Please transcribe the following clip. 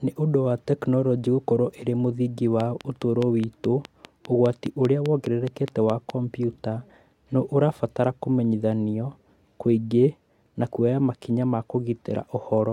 Nĩ ũndũ wa tekinoronjĩ gũkorũo ĩrĩ mũthingi wa ũtũũro witũ, ũgwati ũrĩa wongererekete wa kompiuta nĩ ũrabatara kũmenyithanio kũingĩ na kuoya makinya ma kũgitĩra ũhoro.